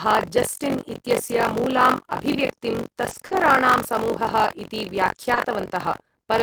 Justin इत्यस्य मूलाम् अभिव्यक्तिं तस्कराणां समूहः इति व्याख्यातवन्तः,